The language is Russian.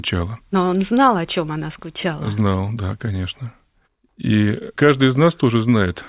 скучала. Но он знал, о чем она скучала. Знал, да, конечно. И каждый из нас тоже знает,